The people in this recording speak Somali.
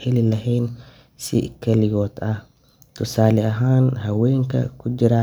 habeenka kujira